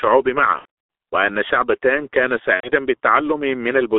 الشعوب معه، وأن شعب تان كان سعيدا بالتعلم من